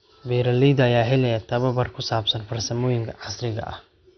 Beeralayda ayaa helaya tababar ku saabsan farsamooyinka casriga ah.